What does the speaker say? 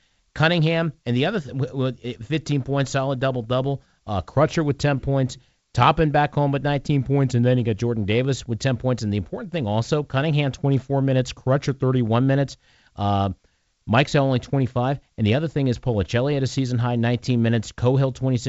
Cunningham and the other th- eh, 15 points, solid double double. Uh, Crutcher with 10 points. Toppin back home with 19 points, and then you got Jordan Davis with 10 points. And the important thing also, Cunningham 24 minutes, Crutcher 31 minutes, uh, Mike's only 25. And the other thing is Policelli had a season high 19 minutes, Cohill 26